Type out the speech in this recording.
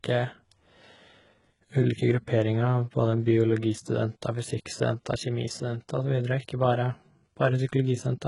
ulike ulike grupperinger av både biologistudenter, fysikkstudenter, kjemistudenter og så videre og ikke bare bare psykologistudenter.